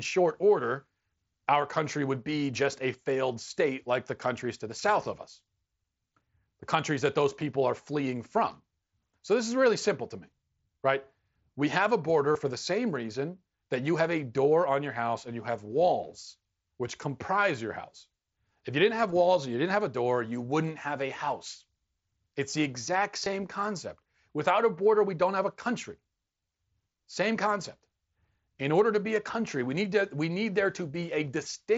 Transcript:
short order, our country would be just a failed state like the countries to the south of us, the countries that those people are fleeing from. So, this is really simple to me, right? We have a border for the same reason that you have a door on your house and you have walls, which comprise your house. If you didn't have walls and you didn't have a door, you wouldn't have a house. It's the exact same concept. Without a border, we don't have a country. Same concept. In order to be a country, we need, to, we need there to be a distinction